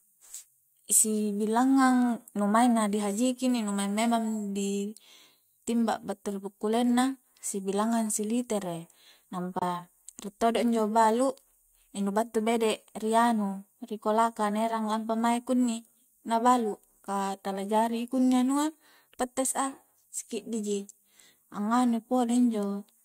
si bilangngang nu maing a dihajiki inni nu maing memang di timba battu ri bukkuleng na sibilangngang si litere nampa rie todo injo a'balu nu battu bede ri anu ri kolaka na erang lampa mae kunni na balu ka tala jari i kunni anua pettes a sikiddi ji angnganu pole injo